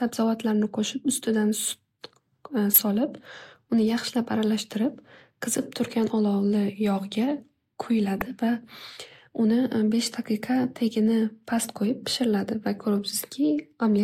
sabzavotlarni qo'shib ustidan sut solib uni yaxshilab aralashtirib qizib turgan olovli yog'ga quyiladi va uni besh daqiqa tagini past qo'yib pishiriladi va ko'ribsizki omlet